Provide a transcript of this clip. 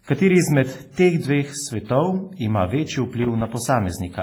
Kateri izmed teh dveh svetov ima večji vpliv na posameznika?